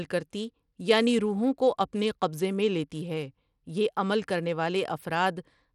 کرتی یعنی روحوں کو اپنے قبضے میں لیتی ہے یہ عمل کرنے والے افراد